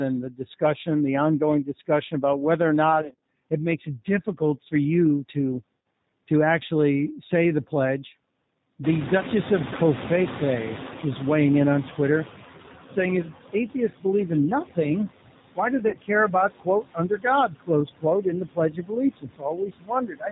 and the discussion, the ongoing discussion about whether or not it, it makes it difficult for you to to actually say the pledge. The Duchess of Fe is weighing in on Twitter, saying if atheists believe in nothing, why do they care about quote under God close quote in the Pledge of Allegiance? Always wondered. I